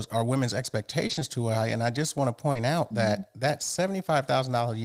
are women's expectations too high and i just want to point out that mm-hmm. that $75000 a